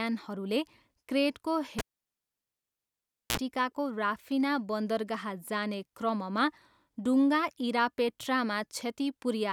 फ्यानहरूले क्रेटको एटिकाको राफिना बन्दरगाह जाने क्रममा डुङ्गा इरापेट्रामा क्षति